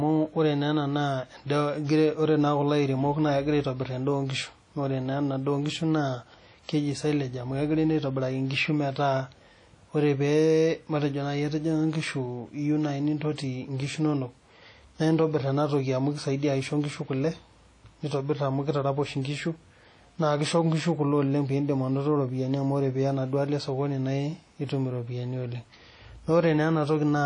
these farmers are preparing animals feed's and this animal feed's is called silage because they are making it for cows and it gives your cows much milk and also broaden them so that you can get money because when you sell your milk you get money this thing is being prepared by putting it in bags then left for some days like two weeks and after that it has a sour taste and it will help cows to get milk and money and also helps your